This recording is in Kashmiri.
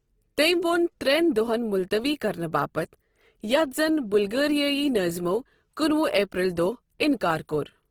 تٔمۍ ووٚن ترٛیٚن دۄہَن ملطوی كرنہٕ باپت ، یتھ زن بلغٲرِیٲیی نٲضمو کُنہ وُہ اپریل دوہ اِنٛکار کوٚر۔